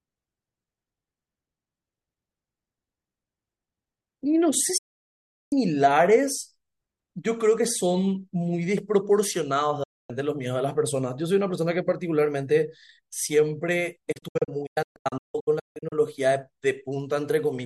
Y no sé similares Yo creo que son muy desproporcionados de repente los miedos de las personas. Yo soy una persona que particularmente siempre estuve muy al tanto con la tecnología de, de punta, entre comillas,